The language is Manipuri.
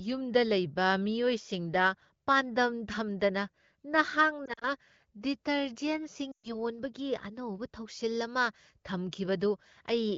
ꯌꯨꯝꯗ ꯂꯩꯕ ꯃꯤꯑꯣꯏꯁꯤꯡꯗ ꯄꯥꯟꯗꯝ ꯊꯝꯗꯅ ꯅꯍꯥꯛꯅ ꯗꯤꯇꯔꯖꯦꯟꯠꯁꯤꯡ ꯌꯣꯟꯕꯒꯤ ꯑꯅꯧꯕ ꯊꯧꯁꯤꯜ ꯑꯃ ꯊꯝꯈꯤꯕꯗꯨ ꯑꯩ